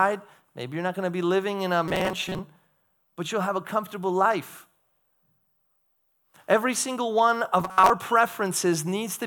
Maybe you're not going to be living in a mansion, but you'll have a comfortable life. Every single one of our preferences needs to